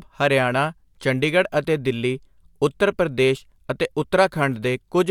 ਹਰਿਆਣਾ, ਚੰਡੀਗਡ਼੍ਹ ਅਤੇ ਦਿੱਲੀ, ਉੱਤਰ ਪ੍ਰਦੇਸ਼ ਅਤੇ ਉੱਤਰਾਖੰਡ ਦੇ ਕੁਝ